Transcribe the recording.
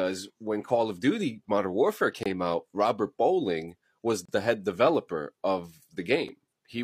because when Call of Duty Modern Warfare came out, Robert Bowling was the head developer of the game he